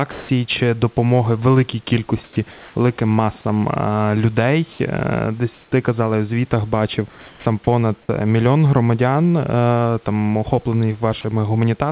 акцій чи допомоги великій кількості великим масам е, людей. Е, десь ти казала, в звітах бачив, що там понад мільйон громадян там охоплений вашими гуманітарними